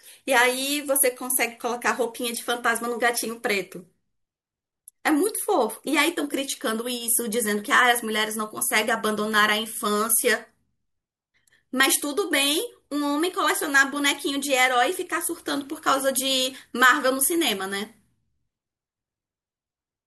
E aí você consegue colocar roupinha de fantasma no gatinho preto. É muito fofo. E aí estão criticando isso, dizendo que ah, as mulheres não conseguem abandonar a infância. Mas tudo bem um homem colecionar bonequinho de herói e ficar surtando por causa de Marvel no cinema, né?